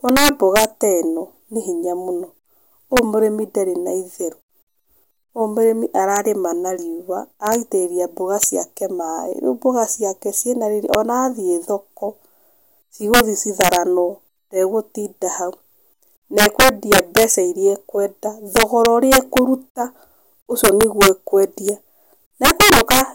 kuona mboga ta ĩno nĩ hinya mũno. Ũyũ mũrĩmi ndarĩ na itherũ, ũyũ mũrĩmi ararĩma na riũa agaitĩrĩria mboga ciake maĩ, rĩu mboga ciake ciĩna riri ona athiĩ thoko cigũthiĩ citharanwo, ndegũtinda hau, na ekwendia mbeca iria ekwenda, thogora ũrĩa ekũruta ũcio nĩguo ekwendia, na ekũinũka